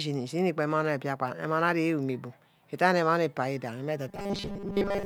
íshíní. ishini gbe amon mbiakpan. e dan emon mbi daha ishini nje mme